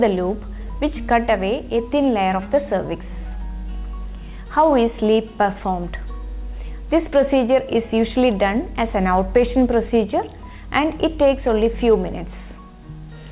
the loop which cut away a thin layer of the cervix. How is LEEP performed? This procedure is usually done as an outpatient procedure and it takes only few minutes.